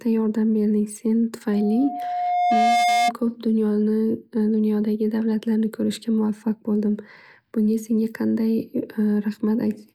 yordam berding. Sen tufayli men judayam ko'p dunyoni dunyodagi davlatlarni ko'rishga muvaffaq bo'ldim. Bunga qanday rahmat